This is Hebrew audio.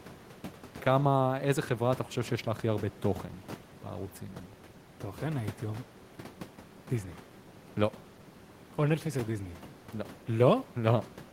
כמה, איזה חברה אתה חושב שיש לה הכי הרבה תוכן בערוצים האלה? תוכן הייתי אומר, דיסני. לא. או נטפליקס או דיסני. לא. לא? לא.